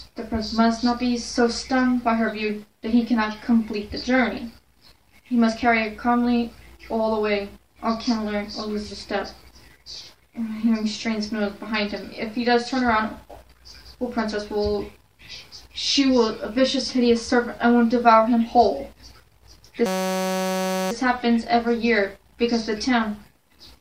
the princess must not be so stunned by her beauty that he cannot complete the journey. He must carry her calmly all the way, or can learn or lose his step. Hearing strange noise behind him. If he does turn around, the princess will. She will, a vicious, hideous serpent, and will devour him whole. This happens every year because the town